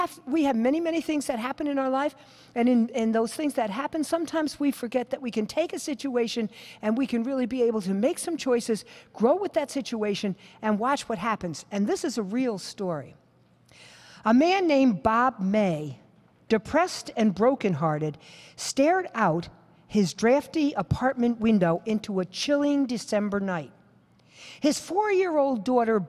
have, we have many, many things that happen in our life, and in, in those things that happen, sometimes we forget that we can take a situation and we can really be able to make some choices, grow with that situation, and watch what happens. And this is a real story. A man named Bob May, depressed and brokenhearted, stared out his drafty apartment window into a chilling December night. His four year old daughter,